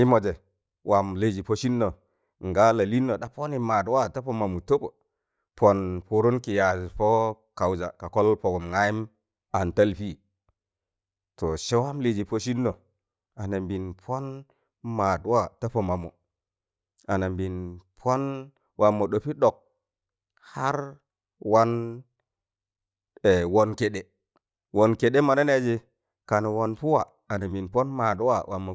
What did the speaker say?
mịịmọjẹ waam lịịjị pọ sịnnọ nga lalịịnnọ ɗa pọnị maadwa ta pọ mamụ tọbọ pọn pụụdụn kị yaaz pọ kaụja ka kọl pọgụm gayịm an tal pịị to sẹ waam lịịjị pọ sịịnọ anambịịn pọn maadwa ta pọ mamụ anambịịn pon waammọ ɗọpị ɗọk har wan wan kẹɗẹ wọn kẹɗẹm mọna nẹẹjị kanụ wọn pụwa anambịịn pọn maadwa waam mọ